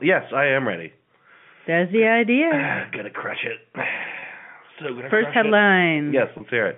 Yes, I am ready. That's the idea. gonna crush it. So gonna First crush it. headline. Yes, let's hear it.